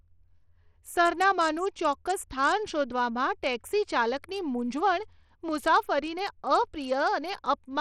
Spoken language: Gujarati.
સરનામાનું ચોક્કસ સ્થાન શોધવામાં ટેક્સીચાલકની મૂંઝવણ મુસાફરીને અપ્રિય અને